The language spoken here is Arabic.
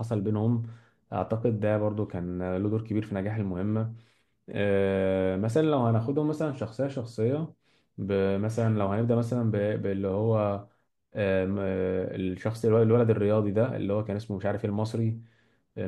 حصل بينهم أعتقد ده برضو كان له دور كبير في نجاح المهمة آه، مثلا لو هناخدهم مثلا شخصية شخصية ب- مثلا لو هنبدأ مثلا ب- باللي هو آم، آه، الشخص الولد الولد الرياضي ده اللي هو كان اسمه مش عارف إيه المصري آه،